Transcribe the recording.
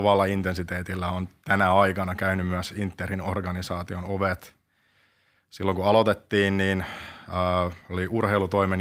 kovalla intensiteetillä on tänä aikana käynyt myös Interin organisaation ovet. Silloin kun aloitettiin, niin äh, oli urheilutoimenjohtajana